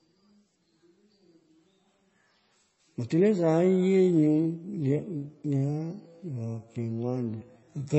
Oti le sai ye nyu ny nyu nyo kingwanit,